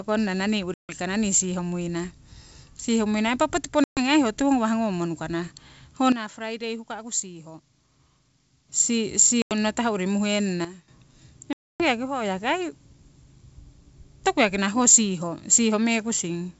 nokonna nii sihomuina urii mikana nii sihomuina. Impa poti ponna ngi ai ho tiwo ngawah ngomo nukana, ho nah friday huka`ku siho, sihonno tah urii muhenana. yaki hoyaki aii toku yaki nah ho siiho, siiho mekusing